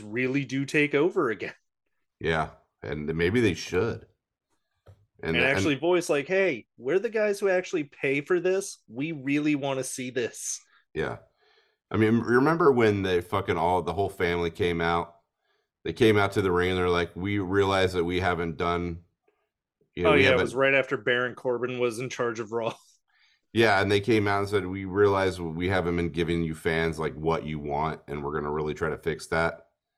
really do take over again. Yeah. And maybe they should and, and actually and, voice like, "Hey, we're the guys who actually pay for this. We really want to see this." Yeah, I mean, remember when they fucking all the whole family came out? They came out to the ring and they're like, "We realize that we haven't done." You know, oh yeah, it was right after Baron Corbin was in charge of Raw. Yeah, and they came out and said, "We realize we haven't been giving you fans like what you want, and we're gonna really try to fix that."